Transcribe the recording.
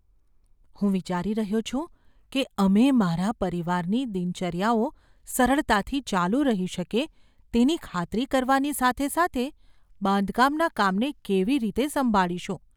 હું વિચારી રહ્યો છું કે અમે મારા પરિવારની દિનચર્યાઓ સરળતાથી ચાલુ રહી શકે તેની ખાતરી કરવાની સાથે સાથે બાંધકામના કામને કેવી રીતે સંભાળીશું.